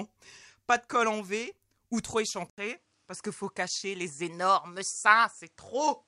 pas de col en V ou trop échancré parce qu'il faut cacher les énormes seins, c'est trop,